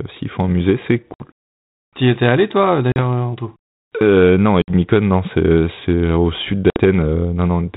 s'ils font un musée, c'est cool. T'y étais allé toi, d'ailleurs, Anto Non, à non, c'est, au sud d'Athènes. non, non, on n'était